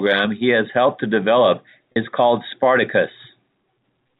program he has helped developed is called "Spartacus".